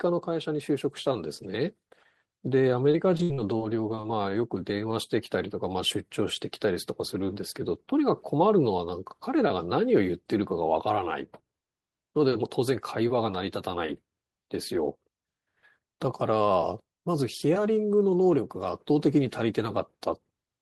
カの会社に就職したんですね。で、アメリカ人の同僚が、まあ、よく電話してきたりとか、まあ、出張してきたりとかするんですけど、とにかく困るのは、なんか、彼らが何を言ってるかがわからない。ので、もう当然会話が成り立たないですよ。だから、まずヒアリングの能力が圧倒的に足りてなかったっ